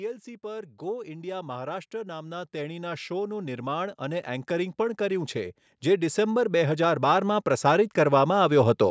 TLC. પર go India Maharashtra નામના તેણીના શોનું નિર્માણ અને એન્કરિંગ પણ કર્યું છે, જે ડિસેમ્બર 2012 માં પ્રસારિત કરવામાં આવ્યો હતો.